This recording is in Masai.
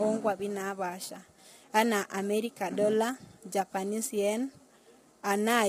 oo nkwapi napaasha anaa American dollar, japanese yen ana